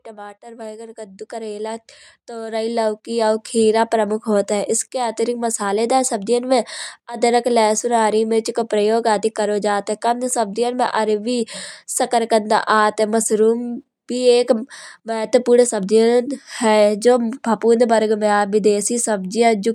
टमाटर बैगन कद्दू करेला तोरई लौकी और खीरा प्रमुख होत हैं। इसके अतिरिक्त मसालेदार सब्जियाँ में अदरक लहसुन हरी मिर्च का प्रयोग आदि करो जात हैं। कंद सब्जियाँ मा अरबी शकरकंद आत हैं। मशरूम भी एक महत्वपूर्ण सब्जियाँ हैं। जो फफूद वर्ग में आत। विदेशी सब्जियाँ जोकि